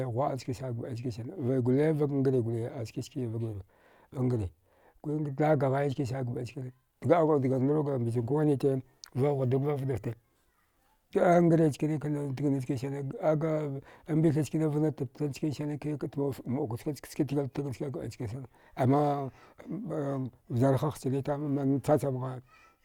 ghuwaə chkansani gabəai chkansani vangule vag ngare gole askiski vagwira vagngre dagga ghai chkan sane dga ndruga mbachankwa wainite vavhuwa dag vavda fta angre chkansene dagna nchkane ambitha chkane vnatatta njkane sane məuka chkan nchkan ske tigiltag chkin sane amma vjarhagh channitama chachamghe